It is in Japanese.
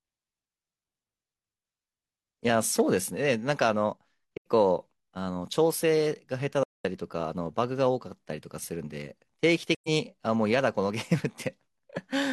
いやそうですね。なんかあの、結構、あの、調整が下手だりとか、あの、バグが多かったりとかするんで、定期的に、あ、もう嫌だ、このゲームって